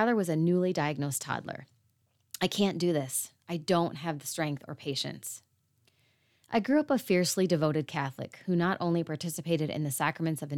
was a newly diagnosed toddler. I can't do this. I don't have the strength or patience. I grew up a fiercely devoted Catholic who not only participated in the sacraments of